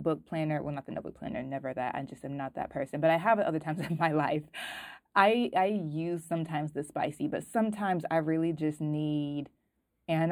notebook planner. Well, not the notebook planner, never that. I just am not that person, but I have it other times in my life. I, I use sometimes the spicy, but sometimes I really just need